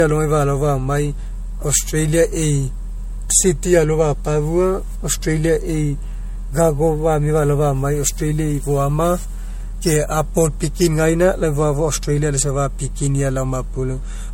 alogai falao famai australia e'i city alo fapafua australia e'i falao famai australia e'i foama ke apple picking gaina lau falao australia alogai safa lau fapickinia laoma puo